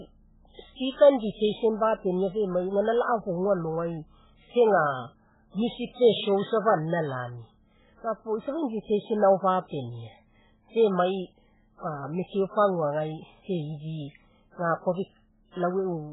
speaker invitation fapenia femai gaina la'afouga alogai isa ega music fe show safa anina lani. Ga puo isa invitation so fapenia, femai mekeo paguagai feifi ga koa lau e'u